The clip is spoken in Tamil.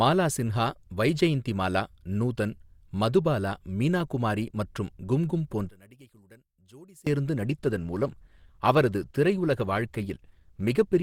மாலா சின்ஹா, வைஜெயந்திமாலா, நூதன், மதுபாலா, மீனா குமாரி மற்றும் கும்கும் போன்ற நடிகைகளுடன் ஜோடி சேர்ந்து நடித்ததன் மூலம் அவரது திரையுலக வாழ்க்கையில் மிகப்பெரிய